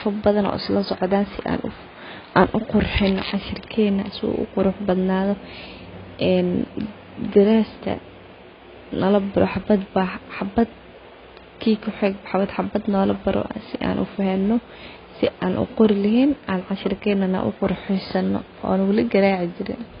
badhan nalabarijire si an uqurxino cashirkena si uu uqurux badnado , darasta ki ba xabad xabad nolabaro si an ufahmo si an uqori lrhrn cashirkena na uqurxi sano.